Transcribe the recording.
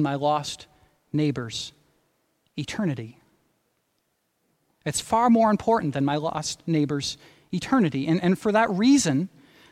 my lost neighbor's eternity. It's far more important than my lost neighbor's eternity. And, and for that reason,